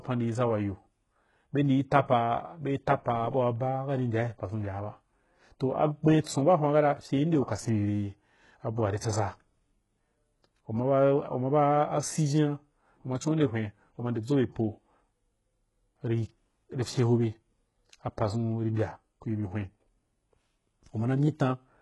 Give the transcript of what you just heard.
ndii tsa wayu, be ndii tapa-bei tap a bua abaa kani mbi pazuni mbyaaba, toh agnamtson baa hun kara rye indeu kasenbi be abua ri tsaza um aba—uma baa asijina umachonu udehwe uma nde dzwobe po, riiri ryehobe, apaun ri mbya kui bi hwen, umana myitan